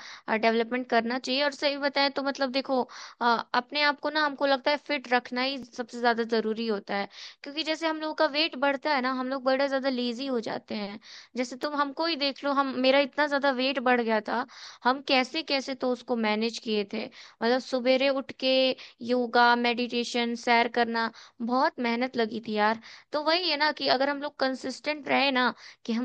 development करना चाहिए और सही बताएं तो मतलब देखो अ, अपने आप को ना हमको लगता है फिट रखना ही सबसे ज्यादा जरूरी होता है क्योंकि जैसे हम लोगों का वेट बढ़ता है ना हम लोग बड़ा ज्यादा लेजी हो जाते हैं जैसे तुम हमको ही देख लो हम मेरा इतना ज्यादा वेट बढ़ गया था हम कैसे कैसे तो उसको मैनेज किए थे मतलब सवेरे उठ के योगा मेडिटेशन सैर करना बहुत मेहनत लगी थी यार तो वही है ना कि अगर हम लोग कंसिस्टेंट रहे ना कि